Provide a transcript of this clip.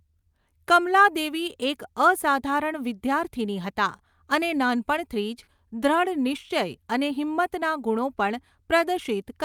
કમલાદેવી એક અસાધારણ વિદ્યાર્થિની હતાં અને નાનપણથી જ દૃઢનિશ્ચય અને હિંમતના ગુણો પણ પ્રદર્શિત